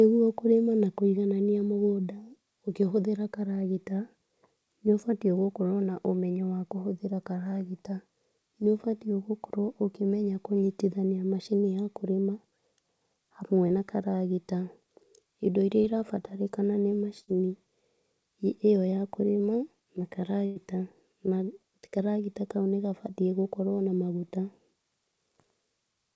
Nĩguo kũrĩma kũiganania mũgũnda ũkĩhũthĩra karagita, nĩ ũbatiĩ gũkorwo na ũmenyo wa kũhũthĩra karagita, nĩ ũbatiĩ gũkorwo ũkĩmenya kũnyitithania macini ya kũrĩma hamwe na karagita, indo irĩa irabataranĩka nĩ macini ĩyo ya kũrĩma na karagita, na karagita kau nĩgabatiĩ gũkorwo na maguta.